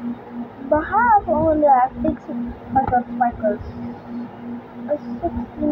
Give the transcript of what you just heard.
But how only I fix my like A 60